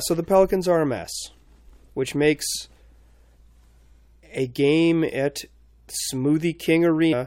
so the Pelicans are a mess, which makes a game at Smoothie King Arena